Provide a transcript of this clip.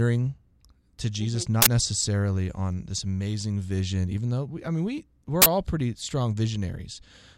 to mm-hmm. Jesus, mm-hmm. not necessarily on this amazing vision. Even though we, I mean, we we're all pretty strong visionaries,